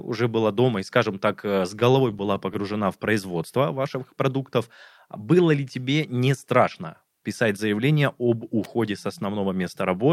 уже была дома и, скажем так, э, с головой была погружена в производство ваших продуктов, было ли тебе не страшно писать заявление об уходе с основного места работы,